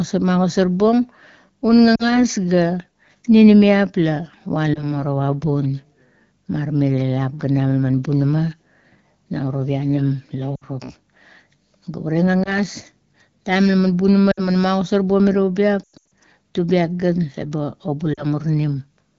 Magosarbuong ungagas ga ninimiap la walo morowa bun marmire lap ganam laman bunama nau uro pianam laurup. Ga ure gagas, taim laman bunama gaman magosar buong mire ubiap, tubiat gat laba obula murinim